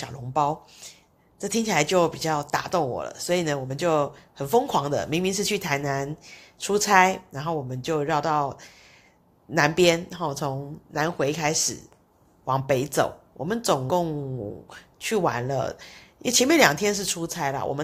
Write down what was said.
小笼包，这听起来就比较打动我了。所以呢，我们就很疯狂的，明明是去台南出差，然后我们就绕到南边，然后从南回开始往北走。我们总共去玩了。”也前面两天是出差了，我们